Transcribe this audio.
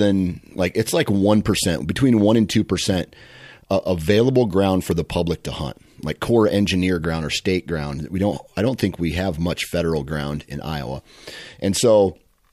than like it's like 1%, between 1 and 2% uh, available ground for the public to hunt. Like Corps engineer ground or state ground. We don't I don't think we have much federal ground in Iowa. And so